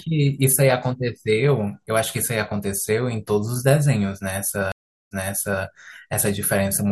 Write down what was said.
que isso aí aconteceu, eu acho que isso aí aconteceu em todos os desenhos, né? Essa, essa diferença